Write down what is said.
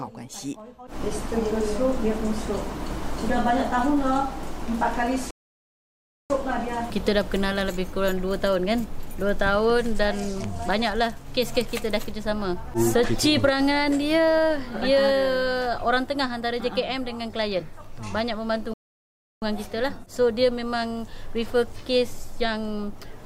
好关系。empat kali sup lah dia. Kita dah kenalan lebih kurang dua tahun kan? Dua tahun dan banyaklah kes-kes kita dah kerjasama. Seci perangan dia, dia orang tengah antara JKM dengan klien. Banyak membantu dengan kita lah. So dia memang refer kes yang